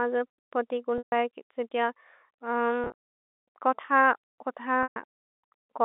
मजो पति कुनु बए केतिअ, कोथ कुअ